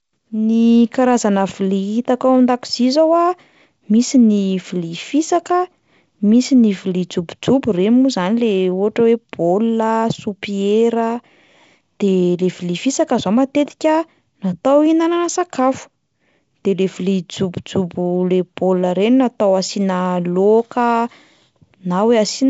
Ny karazana vilia hitako ao an-dakozia zao a: misy ny vilia fisaka, misy ny vilia jobojobo reny moa zany le ohatra hoe baolina, sopiera; de le vilia fisaka zao matetika natao hihinanana sakafo, de le vilia jobojobo le baolina reny natao hasiana laoka na hoe hasiana